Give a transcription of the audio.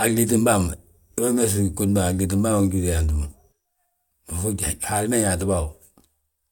gliitim bàa ma, wi ma binmegesi ghόdim bàa ma, a gliitim bàa ma. mbo fo, Haali ma ñaatibà wi.